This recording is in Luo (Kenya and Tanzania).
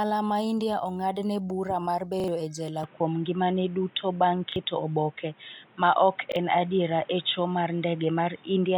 ma India ong'adne bura mar bedo e jela kuom ngimane duto bang' keto oboke ma ok en adiera e cho mar ndege mar